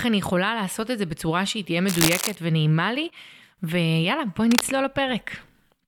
אני יכולה לעשות את זה בצורה שהיא תהיה מדויקת ונעימה לי, ויאללה, בואי נצלול לפרק.